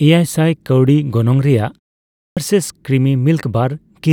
ᱮᱭᱟᱭᱥᱟᱭ ᱠᱟᱣᱰᱤ ᱜᱚᱱᱚᱝ ᱨᱮᱭᱟᱜ ᱦᱟᱨᱥᱷᱮᱭᱥ ᱠᱨᱤᱢᱤ ᱢᱤᱞᱠ ᱵᱟᱨ